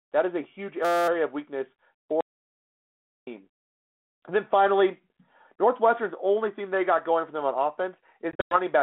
That is a huge area of weakness for team. And then finally, Northwestern's only thing they got going for them on offense is their running back,